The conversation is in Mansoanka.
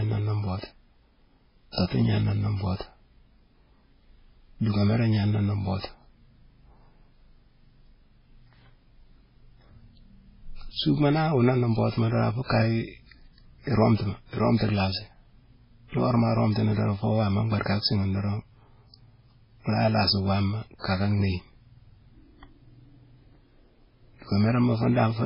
noné mbootu; tootu gnan noné mbootu; duuckamérama gnan noné mbootu. Suugma naa wo noné mbootuma dorong, a fu kaye iromtuma; iromtu lhasi. Ni worama aromtini dorong fo waama mbhaade ka siighine dorong, mu la yick a lasi wama ka ka nhéyine. Duuckamérama fune dan fune